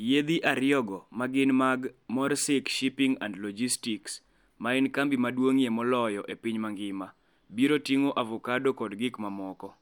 Yiedhi ariyogo, ma gin mag Maersk Shipping and Logistics, ma en kambi maduong'ie moloyo e piny mangima, biro ting'o avocado kod gik mamoko.